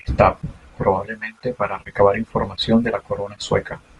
Gestapo probablemente para recabar información de la corona sueca.